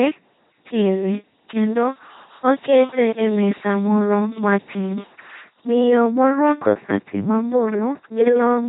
tv kendo okete e mesa moro matin. Miyo moruako sati mambulu gi long'